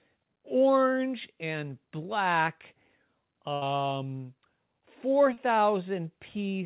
orange and black um 4000 piece